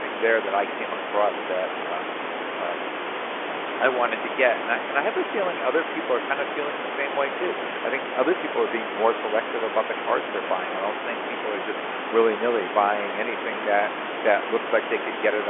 nothing there that I came across that uh, um, I wanted to get. And I and I have a feeling other people are kind of feeling the same way too. I think other people are being more selective about the cars they're buying. I don't think people are just willy-nilly buying anything that that looks like they could get it